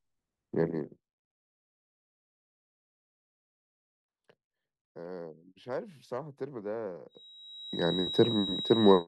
يعني آه مش عارف بصراحة الترم ده يعني ترم ترم